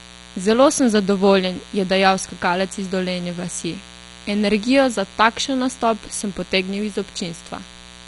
Zelo sem zadovoljen," je dejal skakalec iz Dolenje vasi: "Energijo za takšen nastop sem potegnil iz občinstva.